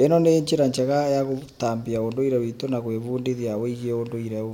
ĩno nĩnjĩra njega ya gũtambia ũndũire wĩtũ na gwĩbundithia wĩgie ũndũire